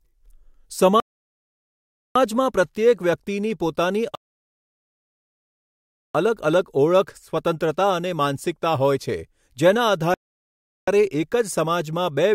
સમાજમાં પ્રત્યેક વ્યકિતની પોતાની અલગ અલગ ઓળખ સ્વતંત્રતા અને માનસિકતા હોય છે જેના આધારે એક જ સમાજમાં બે